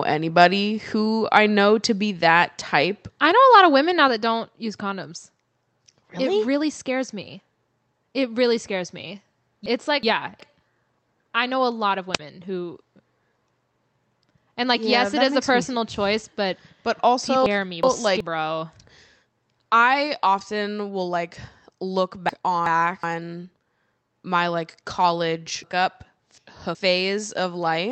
anybody who I know to be that type. I know a lot of women now that don't use condoms. Really? It really scares me. It really scares me. Yeah, it's like I know a lot of women who and like yeah, yes, it is a personal me... choice, but but also people like scare me, bro. I often will like look back on my like college hookup phase of life